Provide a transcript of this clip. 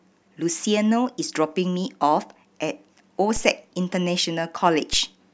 Luciano is dropping me off at OSAC International College